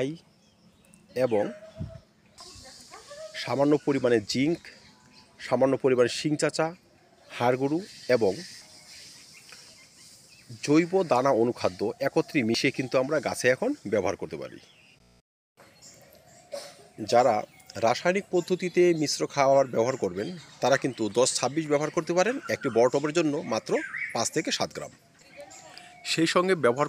এবং সামান্য পরিমাণে জিঙ্ক সামান্য পরিমাণ শিং চাচা হাড়গুড়ু এবং জৈব দানা অনুখাদ্য একত্রে মিশিয়ে কিন্তু আমরা গাছে এখন ব্যবহার করতে পারি যারা রাসায়নিক পদ্ধতিতে মিশ্র খাবার ব্যবহার করবেন তারা কিন্তু দশ ছাব্বিশ ব্যবহার করতে পারেন একটি বড় টবের জন্য মাত্র পাঁচ থেকে সাত গ্রাম সেই সঙ্গে ব্যবহার